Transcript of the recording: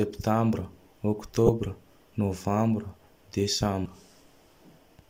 septambra, octobra, novambra, desambra.